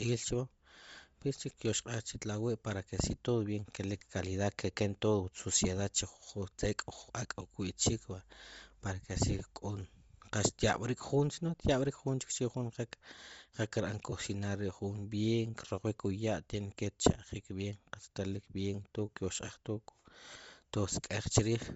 tz'il chpom kyoqachi tlawi para ke asi todo vien kelik kalidad keken todo wu susiedad chij wu ju tz'ek' wu ju ak' kwitxik va para ke asi k'o qa xtyab'rik jun si no xtyab'rik jun chikchi qa kerb'an kocinar jun vien qroqwik wu ya' tiene ke tcheq'ik vien telik vien tyoqak vien tod sk'ej chrij